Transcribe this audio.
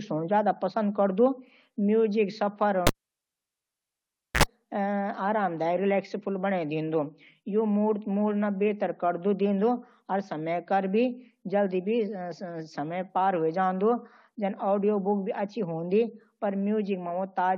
सुनना ज्यादा पसंद करूंगा। म्यूज़िक सफर रिलैक्सिंग बना देत है। यो मूड नू बेहतर कर देत है अर सफर का समय भी जल्दी पार हो जात है। ऑडियोबुक भी अच्छी होय, पर म्यूज़िक मं वो ताजगी